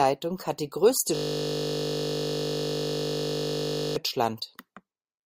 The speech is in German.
hat die größte Deutschland.